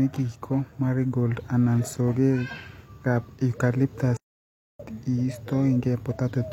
Megiko Marigold anan sogeekap Eucalptus iistoegei Potato